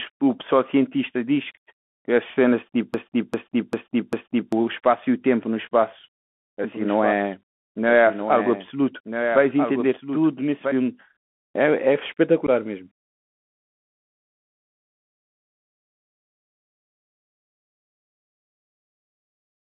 o pessoal cientista diz, que as cenas tipo o espaço e o tempo no espaço, assim, não é, não é algo absoluto. Vais entender tudo nesse filme. É, é espetacular mesmo.